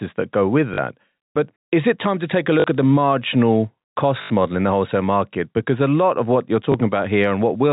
that go with that. But is it time to take a look at the marginal cost model in the wholesale market? Because a lot of what you're talking about here and what will